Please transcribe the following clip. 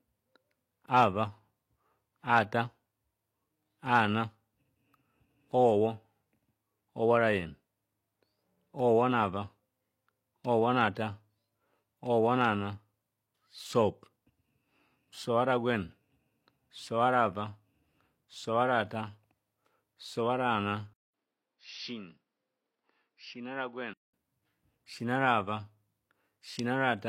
avaa, athaar aana. Hobho, hoharayen, hobhonava, hobhone athaa, hobhonana sob, sobara gwen, sobara aava, sob ara aathar, sob ara nana, siin. Siin ara gwen, siin ara aava, siin ara aather,